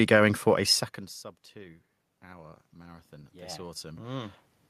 going for a second sub two hour marathon yeah. this autumn. Mm.